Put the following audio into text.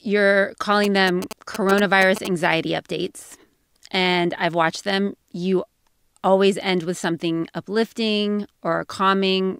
you're calling them coronavirus anxiety updates. And I've watched them. You always end with something uplifting or calming,